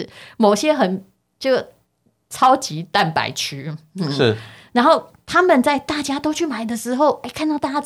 某些很就超级蛋白区，是。然后他们在大家都去买的时候，哎，看到大家